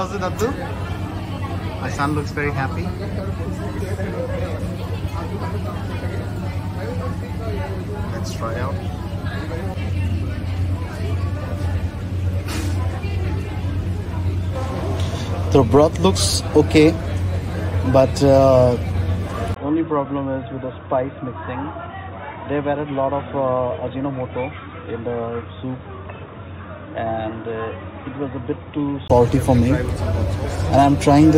it, Abdul? My son looks very happy. Let's try out. The broth looks okay, but uh, only problem is with the spice mixing. They've added a lot of uh, Ajinomoto in the soup, and uh, it was a bit too salty for me. And I'm trying